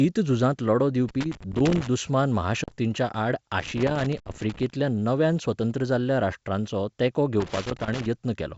शीतझुजांत लढो दिवपी दोन दुस्मान महाशक्तींच्या आड आशिया आनी आफ्रिकेंतल्या नव्यान स्वतंत्र जाल्ल्या राश्ट्रांचो तेंको घेवपाचो ताणें यत्न केलो.